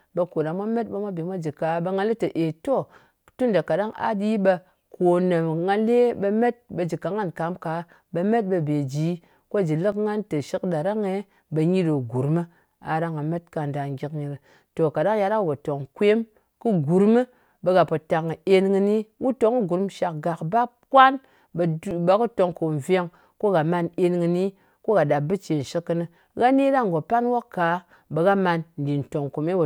Ɓe ko ɗa mwa met ɓe mwa be mwa jí ka ɓe nga lɨ tē èy to, tun da kaɗang a ɗi ɓe ko ne nga le ɓe met, ɓe jɨ ka nagn nkam ka, ɓe met ɓe be ji, ko jɨ lɨ kɨ ngan tè shɨk ɗa rang-e ɓe nyi ɗo gurmɨ. A ɗang nga met kwa nda gyɨk nyɨ. To, kaɗang ya ɗang wu pò tòng kwem kɨ gurm, ɓe gha pò tàng kɨ en kɨni. Wu tong kɨ gurm shàk, gàk, bap, kwan, ɓe kɨ tong ko nveng ko gha man en kɨni, ko gha ɗap bɨ ce nshɨk kɨnɨ. Gha ni ɗang ngò pan wok ka, ɓe gha man nɗin tòng kò ye wu